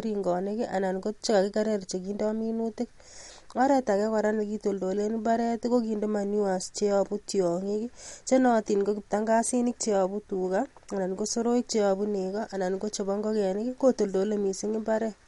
keringoniik, anan ko chekakikerer chekindo minuutik. Oretage kora nekitoltoleen imbaaret ko kinde manures cheyobu tiongiik,I chenootin ko kiptangasinik cheyobu tugaa Aman ko soroik cheyobu nekoo anan ko chebo ingogenik kotoltole missing imbaaret.